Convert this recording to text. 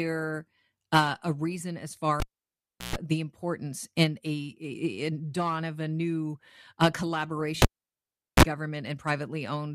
there uh, a reason as far the importance and a, a, dawn of a new uh, collaboration government and privately owned